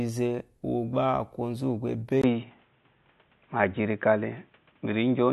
obeze oku ozuwu ba ebeyi ma girikala miriyi nyɔ